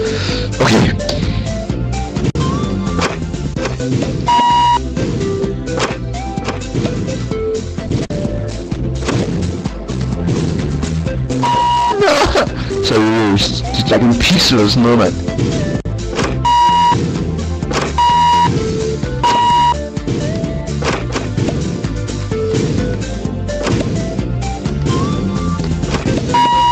I was like in pieces, moment.